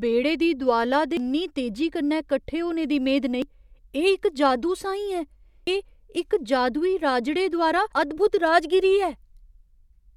बेह्ड़े दी दोआला दे इन्नी तेजी कन्नै कट्ठे होने दी मेद नेईं एह् इक जादू साहीं ऐ! एह् इक जादूई राजड़े द्वारा अद्भुत राजगीरी ऐ।